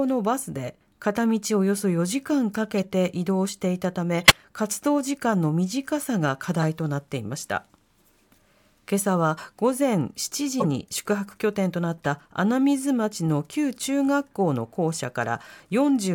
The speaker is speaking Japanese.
のバスで片道およそ4時間かけて移動していたため活動時間の短さが課題となっていました今朝は午前7時に宿泊拠点となった穴水町の旧中学校の校舎から42